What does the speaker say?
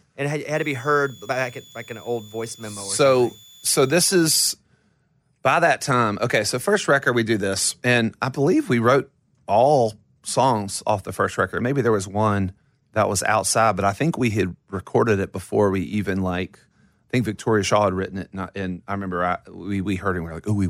It had, it had to be heard back at like an old voice memo. Or so, something. so this is by that time. Okay, so first record we do this, and I believe we wrote all songs off the first record. Maybe there was one that was outside, but I think we had recorded it before we even like. I think Victoria Shaw had written it, and I, and I remember I, we we heard it. and we are like, "Oh, we